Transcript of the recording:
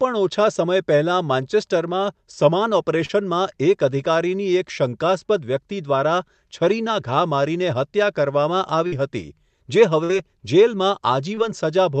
પણ ઓછા સમય પહેલાં માન્ચેસ્ટરમાં સમાન ઓપરેશનમાં એક અધિકારીની એક શંકાસ્પદ વ્યક્તિ દ્વારા છરીના ઘા મારીને હત્યા કરવામાં આવી હતી, જે હવે જેલમાં આજીવન સજા